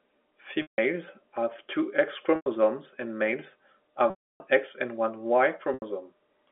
Females have two X chromosomes and males have X and one Y chromosome.